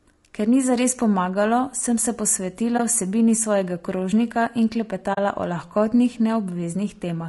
Ker ni zares pomagalo, sem se posvetila vsebini svojega krožnika in klepetala o lahkotnih, neobveznih temah.